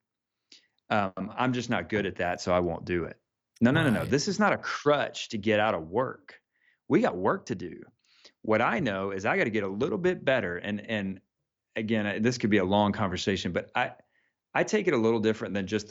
um, I'm just not good at that, so I won't do it. No, no, no, no. This is not a crutch to get out of work. We got work to do. What I know is I got to get a little bit better. And, and again, this could be a long conversation, but I, I take it a little different than just